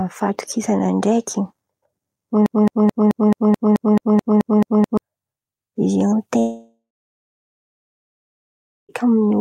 fatokisan̈a ndraiky na io zen̈y feky amy